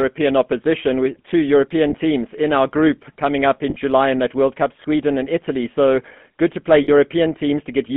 European opposition with two European teams in our group coming up in July in that World Cup Sweden and Italy so good to play European teams to get